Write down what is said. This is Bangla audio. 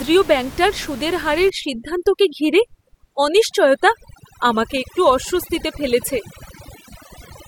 ব্যাঙ্কটার সুদের হারের সিদ্ধান্তকে ঘিরে অনিশ্চয়তা আমাকে একটু অস্বস্তিতে ফেলেছে।